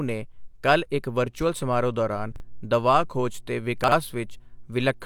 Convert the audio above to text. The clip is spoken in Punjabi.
ਨੇ ਕੱਲ੍ਹ ਇੱਕ ਵਰਚੁਅਲ ਸਮਾਰੋਹ ਦੌਰਾਨ ਦਵਾ ਖੋਜ ਤੇ ਵਿਕਾਸ ਵਿੱਚ ਵਿਲੱਖਣ